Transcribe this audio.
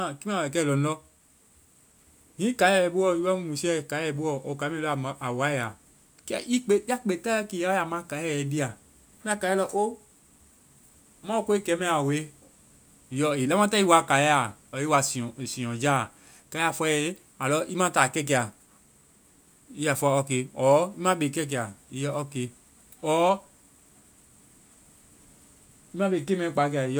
kiimu a bɛ kɛ lɔŋndɔ, hiŋi kaiɛ bɛ i bo wɔ, i wa musiiɛ, kaiɛ bɛ i bowɔ ɔɔ kai mɛ nu lɔ a waa i ya, kɛ i kpe, ya kpe taayɛ kiiɛ wa ya ma kaiɛ ɛ i dia. Na kaiɛ lɔ o, ma wo koe kɛmɛ a we. I yɔ aa. Lamataŋ i wa kaiɛ a ɔɔ i wa siinyɔ-siinyɔja a. Kaiɛ a fɔe i lɔ i ma taa kɛkia. I ya fɔa okay. ɔɔ i ma be kɛkia. I yɔ okay. ɔɔ i ma be keŋ mɛ kpakia. I